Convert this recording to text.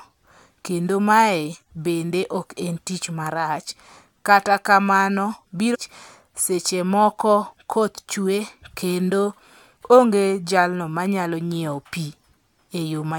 Kendo mae bende ok en tich marach. Kata kamano biro seche moko koth chwe kendo onge jalno manyalo nyiew pi e yo